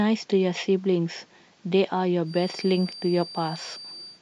nice to your siblings they're your best link to your past